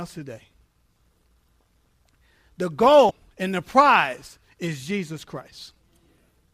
else today. The goal and the prize is Jesus Christ.